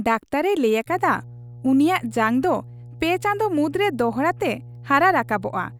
ᱰᱟᱠᱛᱟᱨᱼᱮ ᱞᱟᱹᱭ ᱟᱠᱟᱫᱟ ᱩᱱᱤᱭᱟᱜ ᱡᱟᱝ ᱫᱚ ᱓ ᱪᱟᱸᱫᱚ ᱢᱩᱫᱨᱮ ᱫᱚᱲᱦᱟᱛᱮ ᱦᱟᱨᱟ ᱨᱟᱠᱟᱵᱚᱜᱼᱟ